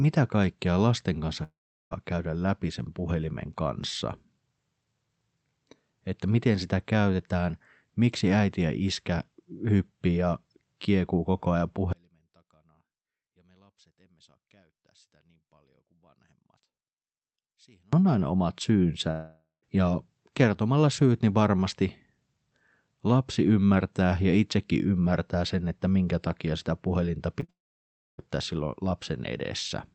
mitä kaikkea lasten kanssa käydä läpi sen puhelimen kanssa – että miten sitä käytetään, miksi äiti ja iskä hyppii ja kiekuu koko ajan puhelimen takana ja me lapset emme saa käyttää sitä niin paljon kuin vanhemmat. Siihen on aina omat syynsä ja kertomalla syyt niin varmasti lapsi ymmärtää ja itsekin ymmärtää sen, että minkä takia sitä puhelinta pitää käyttää silloin lapsen edessä.